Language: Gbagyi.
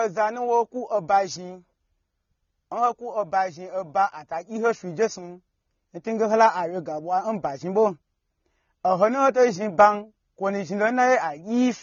osanu woku oba zhni oba zhni atagyi hofi je sun ntinge hola awye ga bwa nba zhni bo oho nu ho to zhni ba kwo nu zhni lo nye agyi yi